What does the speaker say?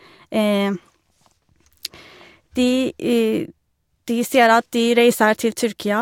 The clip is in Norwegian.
de De sier at de reiser til Tyrkia.